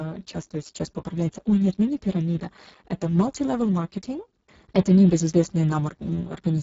часто сейчас поправляется, ой, нет, мы не пирамида, это multi-level marketing, это не небезызвестные нам